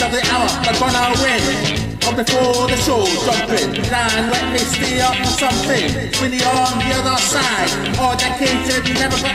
of the hour, they're gonna win. Or before the show, jumping Line, let me stay up for something Swinny on the other side All that you never got